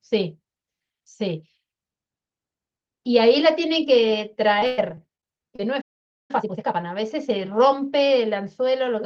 Sí, sí. Y ahí la tienen que traer, que no es fácil porque se escapan. A veces se rompe el anzuelo, lo